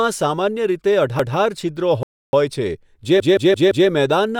સામાન્ય રીતે અઢાર છિદ્રો હોય છે જે મેદાનનાં